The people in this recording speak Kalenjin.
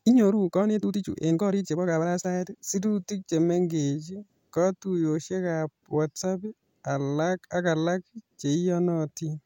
Inyoru konetutichu eng korik chebo kabarastaet ,sirutik che mengeech, kotuiyosiekab WhatsApp ak alak che iyonotin